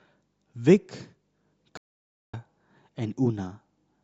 Vick and Euna